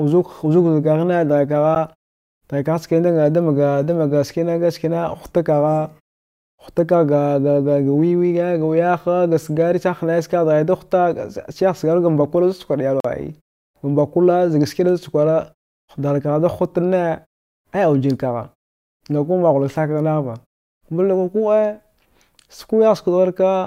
wuzuka wuza kaghanne daghai kagha dghaikgha chkin damga damga skina chkine huta kagha hutakagh ga ga gawiwiye ga wiyaha da sgari san hne skagh dghaida huta chyah sgaru ga mbakur wad zuch-cha kwar iyalwa ai ga mbakula zga skina zudcha kwar ai, ga mbakula zga skina zudch kwara dargha kaghda hutanne ai aujil kagha nga kuɗ maɗblak thankghan naghva, mbalduka kuɗa kuwiyah sukdgharka